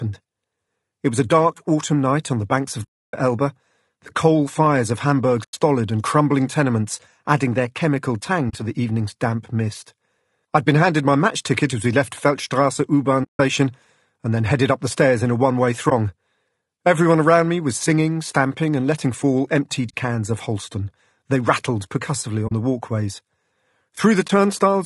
happened. It was a dark autumn night on the banks of Elbe, the coal fires of Hamburg's stolid and crumbling tenements adding their chemical tang to the evening's damp mist. I'd been handed my match ticket as we left Feldstrasse U-Bahn station and then headed up the stairs in a one-way throng. Everyone around me was singing, stamping, and letting fall emptied cans of Holsten. They rattled percussively on the walkways. Through the turnstiles,